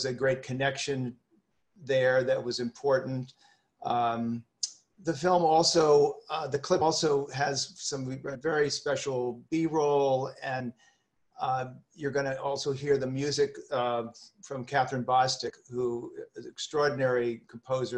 a great connection there that was important. Um, the film also, uh, the clip also has some very special B-roll and uh, you're going to also hear the music uh, from Kathryn Bostic, who is an extraordinary composer